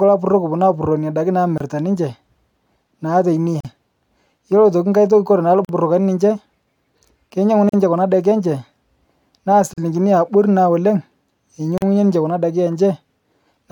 lapurok oponu aapuroo neina daki namirita ninche naa teine. Yuolo aitoki nkae toki koree naa lbrokani ninche keinyang'u kuna daki enche naa silinkini eabori naa oleng' einyeng'unye ninche kuna daki enche